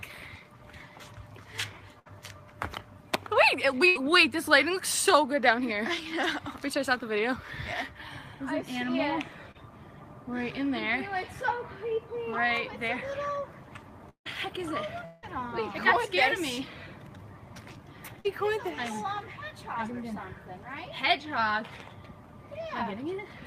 Wait, wait, wait. This lighting looks so good down here. I know. Pretty sure I shot the video. Yeah. There's I an animal it. right in there. It's so creepy. Oh, right oh, there. Little... What heck is oh, it? Oh, wait, it got scared of me. He caught this. It's a um, hedgehog or something, right? Hedgehog. Yeah. Am I getting it?